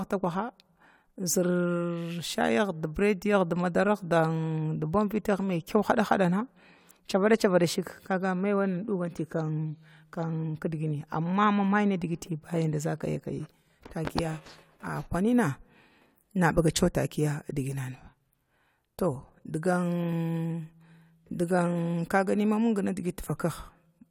zər shayag din birediya din medaraga din bounvitag maykwal cavada cavada shigagha maiwan duganti kn digiti, amma mamy digiti bayadda zakayi dashi kunina nabaga takiya digina to digan digan digan kakani mamain digit vakaga